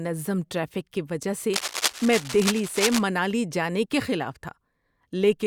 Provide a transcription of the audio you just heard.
منظم ٹریفک کی وجہ سے میں دہلی سے منالی جانے کے خلاف تھا، لیکن